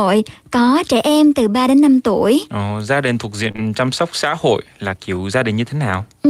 hội có trẻ em từ 3 đến 5 tuổi. Ờ, gia đình thuộc diện chăm sóc xã hội là kiểu gia đình như thế nào?